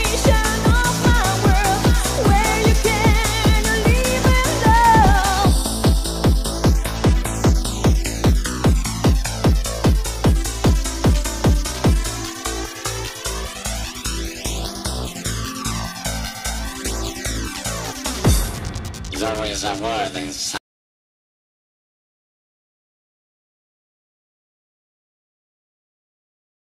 There's always a world inside